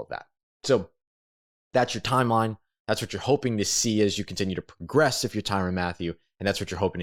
of that. So that's your timeline. That's what you're hoping to see as you continue to progress if you're Tyrann Mathieu. And that's what you're hoping to